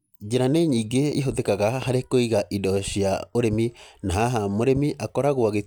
Njĩra nĩ nyingĩ ihũthĩkaga harĩ kũiga indo cia ũrĩmi. Na haha mũrĩmi akoragwo agĩtua